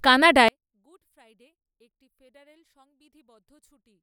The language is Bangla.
কানাডায়, গুড ফ্রাইডে একটি ফেডারেল সংবিধিবদ্ধ ছুটি।